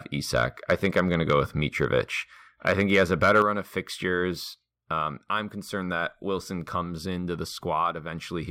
Isak. I think I'm going to go with Mitrovic. I think he has a better run of fixtures. Um, I'm concerned that Wilson comes into the squad eventually